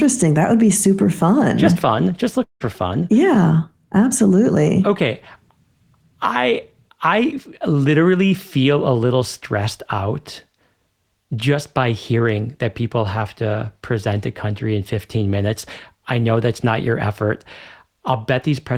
interesting. That would be super fun. Just fun. Just looking for fun. Yeah, absolutely. Okay. I I literally feel a little stressed out just by hearing that people have to present a country in 15 minutes. I know that's not your effort. I'll bet these